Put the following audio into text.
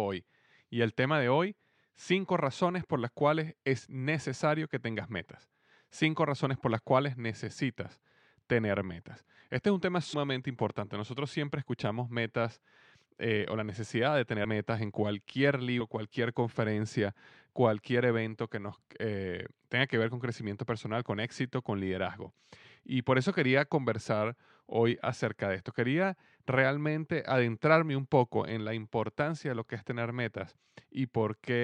Hoy. Y el tema de hoy, cinco razones por las cuales es necesario que tengas metas. Cinco razones por las cuales necesitas tener metas. Este es un tema sumamente importante. Nosotros siempre escuchamos metas eh, o la necesidad de tener metas en cualquier libro, cualquier conferencia, cualquier evento que nos eh, tenga que ver con crecimiento personal, con éxito, con liderazgo. Y por eso quería conversar hoy acerca de esto. Quería realmente adentrarme un poco en la importancia de lo que es tener metas y por qué